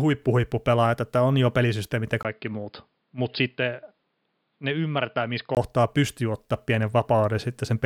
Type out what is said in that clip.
huippuhuippupelaajat, että on jo pelisysteemit ja kaikki muut, mutta sitten ne ymmärtää, missä kohtaa pystyy ottaa pienen vapauden sitten sen